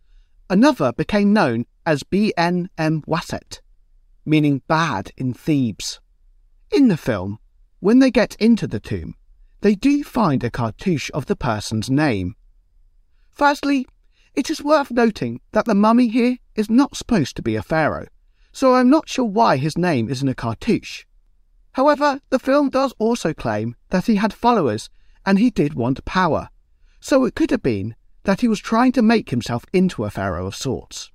Another became known as BNM Waset, meaning bad in Thebes. In the film, when they get into the tomb, they do find a cartouche of the person's name. Firstly, it is worth noting that the mummy here is not supposed to be a pharaoh, so I'm not sure why his name is in a cartouche. However, the film does also claim that he had followers and he did want power, so it could have been that he was trying to make himself into a pharaoh of sorts.